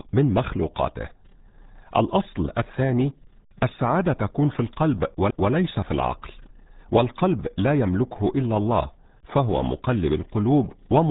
من مخلوقاته. الأصل الثاني السعادة تكون في القلب وليس في العقل، والقلب لا يملكه إلا الله. فهو مقلب القلوب